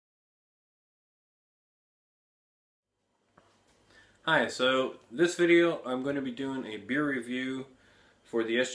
Hi, so this video I'm going to be doing a beer review for the SJ